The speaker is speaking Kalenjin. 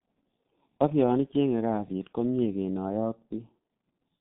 Ak yon ichenge kasit, komie kenoyo ak bik.